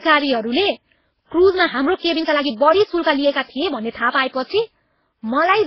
अधिकारीहरूले क्रुजमा हाम्रो केबिनका लागि बढी शुल्क लिएका थिए भन्ने थाहा पाएपछि मलाई